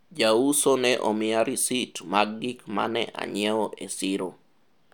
ja uso ne omiya risit mag gik mane anyiewo e siro